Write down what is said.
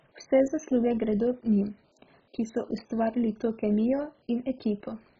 Vse zasluge gredo njim, ki so ustvarili to kemijo in ekipo.